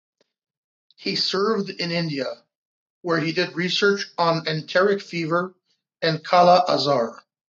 He served in India, where he did research on enteric fever and kala-azar.